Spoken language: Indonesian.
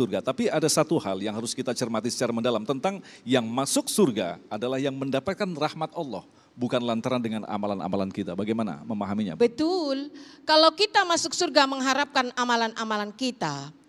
surga. Tapi ada satu hal yang harus kita cermati secara mendalam tentang yang masuk surga adalah yang mendapatkan rahmat Allah. Bukan lantaran dengan amalan-amalan kita. Bagaimana memahaminya? Betul. Kalau kita masuk surga mengharapkan amalan-amalan kita,